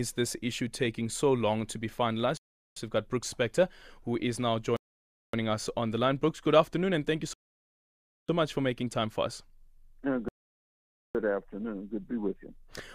is this issue taking so long to be finalized? We've got Brooks Spector, who is now joining us on the line. Brooks, good afternoon, and thank you so much for making time for us. good afternoon. Good to be with you.